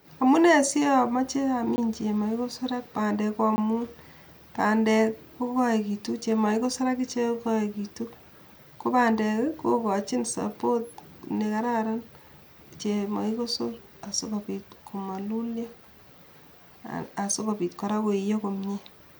Amune si amoche amiin chemokikosor ak pandeek ko amun pandeek kokageitu, chemakikosor akichek kokageitu ko pandeek kokachin support nekararan chemakikosor asikopiit komalulyo, asikopiit kora koiyoo komie